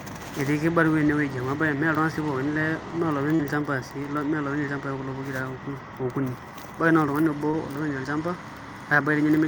etii kibarua enewueji mee iltung'anak sii pookin mee olopeny ilchambai kulo pokira okuni ebaiki naa oltung'ani obo olopeny olchamba kake ebaiki toi ninye nemetii